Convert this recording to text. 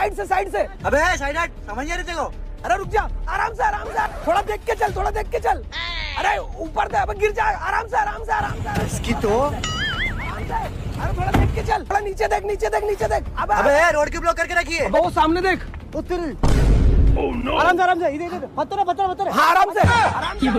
side से side से अबे साइड हट समझ नहीं रहे अरे रुक जा आराम से आराम से थोड़ा देख के चल थोड़ा देख के चल अरे ऊपर दे अबे गिर जा आराम से आराम से आराम से इसकी तो अरे थोड़ा देख के चल थोड़ा नीचे देख नीचे देख नीचे देख अबे अबे रोड की ब्लॉक करके रखी है वो सामने देख उतर आराम से आराम से इधर इधर पत्थर पत्थर पत्थर हाँ, आराम से आराम से